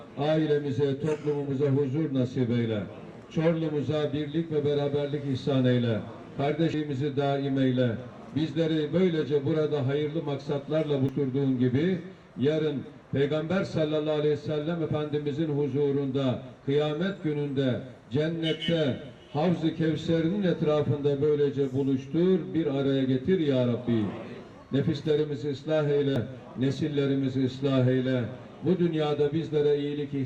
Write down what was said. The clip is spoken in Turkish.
ailemize, toplumumuza huzur nasip eyle. Çorlu'muza birlik ve beraberlik ihsan eyle. Kardeşliğimizi daim eyle. Bizleri böylece burada hayırlı maksatlarla buluşturduğun gibi yarın Peygamber sallallahu aleyhi ve sellem Efendimizin huzurunda, kıyamet gününde, cennette, Havz-ı Kevser'in etrafında böylece buluştur, bir araya getir ya Rabbi. Nefislerimizi ıslah eyle, nesillerimizi ıslah eyle, bu dünyada bizlere iyilik